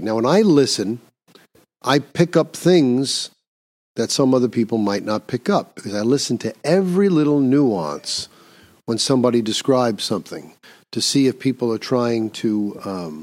Now, when I listen, I pick up things that some other people might not pick up because I listen to every little nuance when somebody describes something to see if people are trying to um,